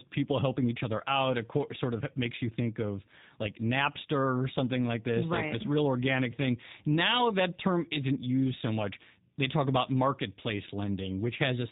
people helping each other out. It co- sort of makes you think of like Napster or something like this, right. like this real organic thing. Now that term isn't used so much. They talk about marketplace lending, which has a